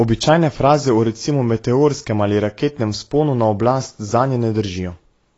Običajne fraze o recimo meteorskem ali raketnem vzponu na oblast zanje ne držijo.